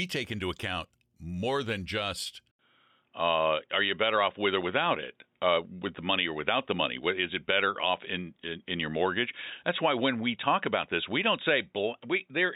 take into account more than just uh, are you better off with or without it, uh, with the money or without the money. Is it better off in, in, in your mortgage? That's why when we talk about this, we don't say bl- we, there